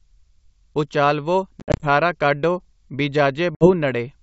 ਓਚਾਲਵੋਂ ਨਠਾਰਾ ਕਾਢੋਂ, ਬੀਜਾਜੇ ਬਹੁ ਨੜੇ।